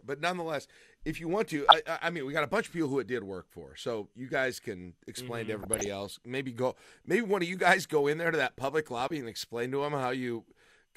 But nonetheless, if you want to, I, I mean, we got a bunch of people who it did work for, so you guys can explain mm-hmm. to everybody else. Maybe go, maybe one of you guys go in there to that public lobby and explain to them how you